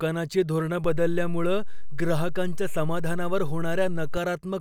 दुकानाची धोरणं बदलल्यामुळं ग्राहकांच्या समाधानावर होणाऱ्या नकारात्मक